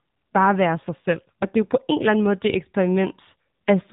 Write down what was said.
bare være sig selv. Og det er jo på en eller anden måde det eksperiment, Astrid